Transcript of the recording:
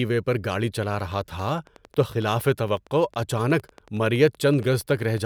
وے پر گاڑی چلا رہا تھا تو خلافِ توقع اچانک مرئیت چند گز تک رہ